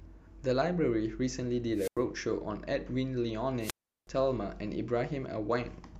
The Library recently did roadshow on Edwy Lyonet Talma and Ibrahim Awang